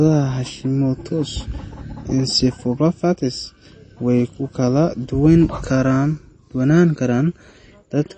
Hashimoto's encephalitis way ku kala duwanaan karaan dadka